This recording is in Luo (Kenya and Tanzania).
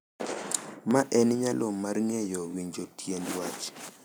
Ma en nyalo mar ng’eyo, winjo tiend wach,